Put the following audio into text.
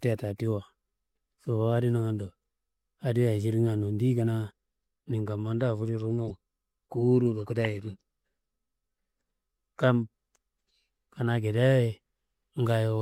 mattia da tiwo. Sobowu adi nangando, adiye aširnga nondi kanaa, nun kammanda fudu ronowo kuwururo kedaye adi, kam kanaa ngedeaye ngayo